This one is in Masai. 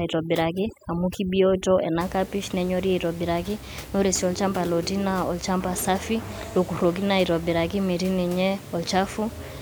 aitobiraki amu kebiyoto ena kapish nenyori aitobiraki. Naa ore sii olchamba lotii naa olchamba safi lokurokino aitobiraki metii ninye olchafu,